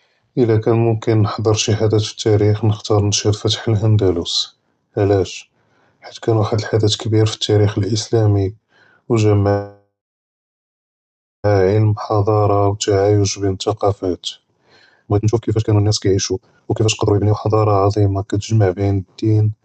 אלא כאן מומכן נח׳צ׳ר שי חדת פתאריח׳ נכתאר נשهد פתח אלאנדלוס. ועלאש? חית כאן ואחד לחדת כביר פתאריח׳ אלאסלאמי וג׳אב מעאה עלם, חצ׳ארה ותעאייש בין ת׳קאפות, בעית נשוף כיפאש כאנו אלנאס כיעישו וכיפאש קדرو יבניו חצ׳ארה עט׳ימה כתג׳מע בין דין,